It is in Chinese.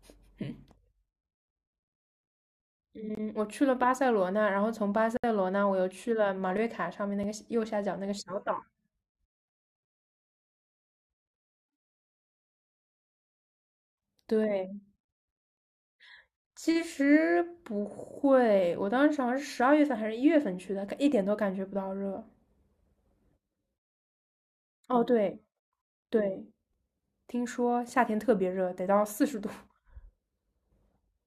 嗯，我去了巴塞罗那，然后从巴塞罗那我又去了马略卡上面那个右下角那个小岛。对，其实不会，我当时好像是十二月份还是一月份去的，一点都感觉不到热。哦，对对，听说夏天特别热，得到四十度。